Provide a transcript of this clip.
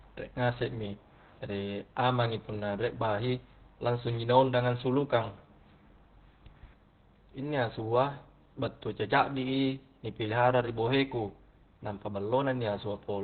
riek ngasek mi jari amangi punna riek bahi langsung ji na ondanng ansulukang inni asua battu ca'caddi i ni pilihara ri boheku nampa ballo na inni asua pole